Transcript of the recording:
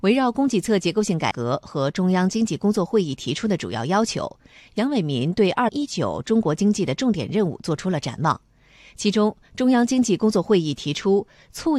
围绕供给侧结构性改革和中央经济工作会议提出的主要要求，杨伟民对二一九中国经济的重点任务做出了展望。其中，中央经济工作会议提出促